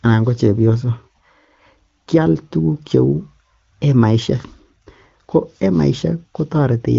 anan ingo chebiosok kial tuguk cheuu emaisiek ko emaisiek kotoreti